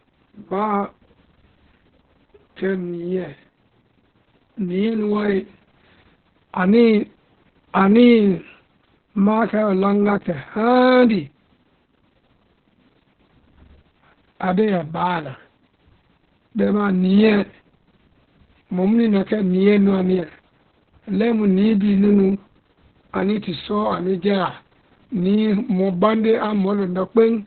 báa kɛ niɛ, niɛ nu wae aníi aníi maãkɛ lɔ laŋ wa kɛ hãali abea báa la, bɛimaã niɛ, mɔ munuĩ na kɛ niɛ nuã ninyɛ lɛi mu nii bhí nu nu anuĩ ti suɔ anu jaa, nii mɔbamde amu mɔ lɔndɔ kpeŋ,